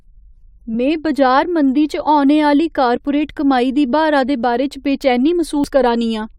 में बजार मंदी च औने आह्‌ली कार्पोरेट कमाई दी ब्हारा दे बारे च बेचैनी मसूस करा नी आं।